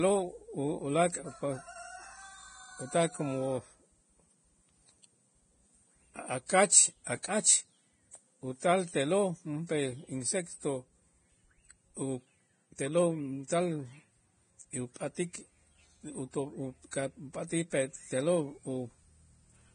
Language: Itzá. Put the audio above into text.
te'lo' u- ulaak' tan como akach akach utal te'lo' junp'ee insecto u te'lo' tal upat'ik uto uka' pat'ij pe te'lo' upatij